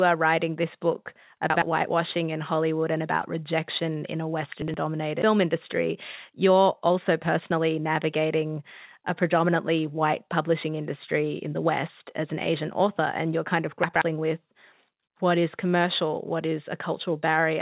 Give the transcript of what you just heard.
are writing this book about whitewashing in Hollywood and about rejection in a Western dominated film industry, you're also personally navigating a predominantly white publishing industry in the West as an Asian author, and you're kind of grappling with what is commercial, what is a cultural barrier,